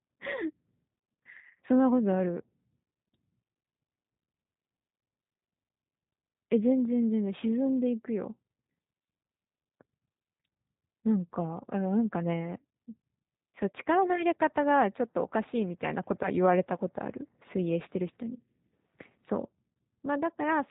そんなことある。え、全然全然沈んでいくよ。なんか、あ、なんかね、そう、力の入れ方がちょっとおかしいみたいなことは言われたことある。水泳してる人に。そう。まあだから、そ